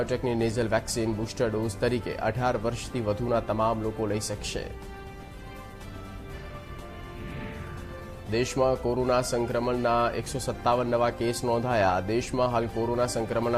બાયોટેકની nasal vaccine booster dose તરીકે અઢાર વર્ષથી વધુના તમામ લોકો લઈ શકશે દેશમાં કોરોના સંક્રમણના એકસો સત્તાવન નવા કેસ નોંધાયા દેશમાં હાલ કોરોના સંક્રમણના